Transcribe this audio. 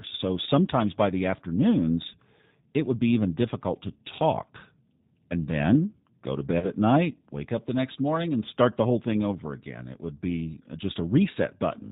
So sometimes by the afternoons, it would be even difficult to talk and then go to bed at night, wake up the next morning, and start the whole thing over again. It would be just a reset button,